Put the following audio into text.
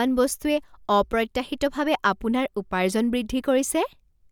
বস্তুৱে অপ্ৰত্যাশিতভাৱে আপোনাৰ উপাৰ্জন বৃদ্ধি কৰিছে?